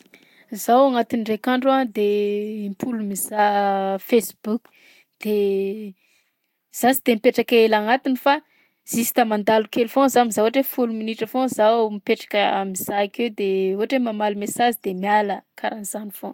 Zaho agnatin'ny ndraika andro de impolo mizaha Facebook, de za tsy de mipetraka ela agnatiny fa justa mandalo kely foa za mizaha ohatra hoe folo minitra foa zao mipetraka mizaha akeo de ohatra hoe mamaly messazy de miala, karahan'zany foa.